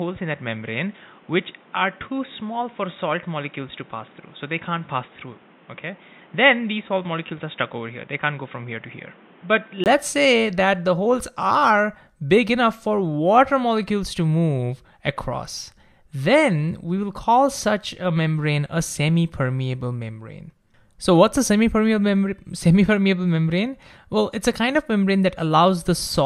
holes in that membrane which are too small for salt molecules to pass through, so they can't pass through okay then these salt molecules are stuck over here they can't go from here to here but let's say that the holes are big enough for water molecules to move across then we will call such a membrane a semi-permeable membrane so what's a semi-permeable, membrane semi-permeable membrane well it's a kind of membrane that allows the